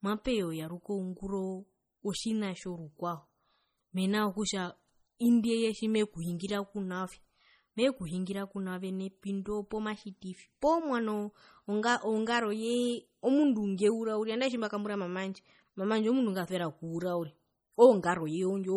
mapeya oyaruka oungura otjina tjo rukwao mena rokutja indi eye tjimekuhingira kunaove mekuhingira kunaove nepindoo poo matjitivi poo mwano onga ongaroye omundu ngeura uriri poo po tjimbakambura mama wandje mama wandje omundu ngwasuvera okuura uriri oongaroye omundu